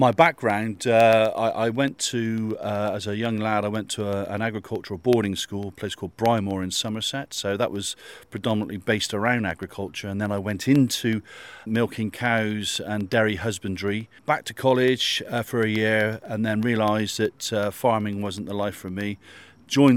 my background, uh, I, I, went to, uh, as a young lad, I went to a, an agricultural boarding school, a place called Brymore in Somerset. So that was predominantly based around agriculture. And then I went into milking cows and dairy husbandry, back to college uh, for a year, and then realised that uh, farming wasn't the life for me. Joined